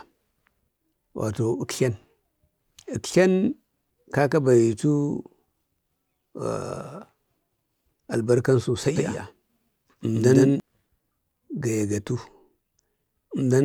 wato aktlan, əktlan kaka baritu albarkan sosaiya. əmdan gayagatu, əndan